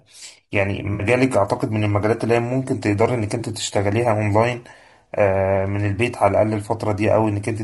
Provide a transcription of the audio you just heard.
يعني مجالك اعتقد من المجالات اللي هي ممكن تقدري انك انت تشتغليها اونلاين آه، من البيت على الاقل الفتره دي او انك انت